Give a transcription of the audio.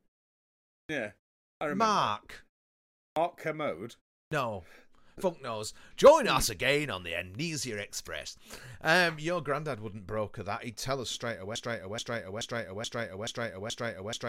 yeah, I remember. Mark. Mark Kermode. No, Funk knows. Join us again on the Amnesia Express. Um, your granddad wouldn't broker that. He'd tell us straight away and